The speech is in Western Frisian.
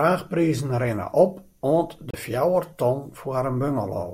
fraachprizen rinne op oant fjouwer ton foar in bungalow.